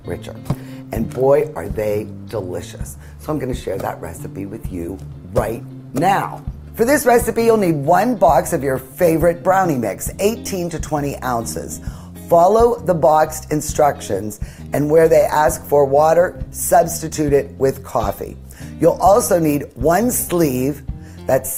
richer. And boy, are they delicious. So I'm gonna share that recipe with you right now. For this recipe, you'll need one box of your favorite brownie mix, 18 to 20 ounces. Follow the boxed instructions and where they ask for water, substitute it with coffee. You'll also need one sleeve, that's